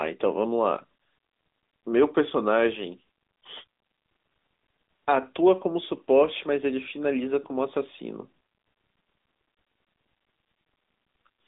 então vamos lá. Meu personagem atua como suporte, mas ele finaliza como assassino.